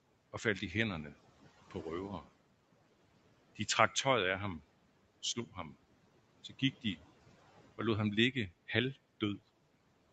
og faldt i hænderne på røvere. De trak tøjet af ham, slog ham. Så gik de og lod ham ligge halvdød.